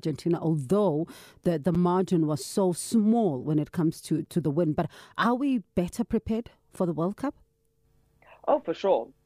Argentina, although the, the margin was so small when it comes to, to the win. But are we better prepared for the World Cup? Oh, for sure.